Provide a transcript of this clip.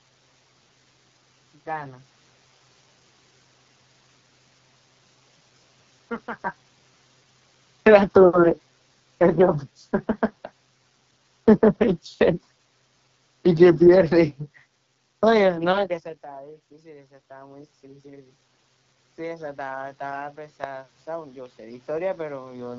Gana. Era tú, el yo. y que pierde. Oye, no, es que eso está difícil, eso está muy difícil. Sí, eso está, está pesado. O sea, yo sé de historia, pero yo